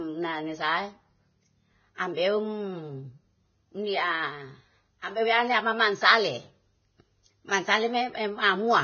nanesae ambeum mia ambewiane amaman sale me mamua.